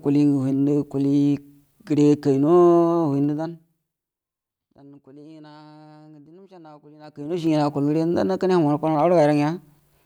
kuliengə huinnə, kulie gəre kainowa huində dan dandə kulie ngana gə wanə diendə məcəanawa kulie ngna kainowa cie akual, gəre dau’a humu’an kuraw narə ga yuro ngəa,